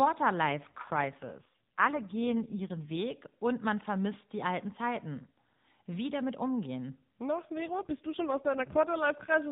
Quarterlife Crisis. Alle gehen ihren Weg und man vermisst die alten Zeiten. Wie damit umgehen? Na, Vero, bist du schon aus deiner Quarterlife-Crisis